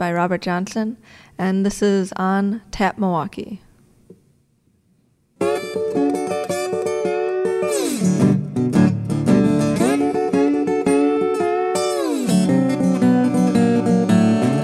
by Robert Johnson, and this is on Tap Milwaukee.